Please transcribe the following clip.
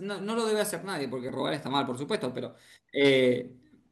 no, no lo debe hacer nadie, porque robar está mal, por supuesto, pero, eh, pero